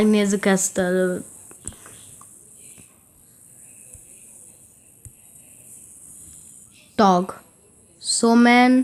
megnézzük ezt elő. Tag. Somen.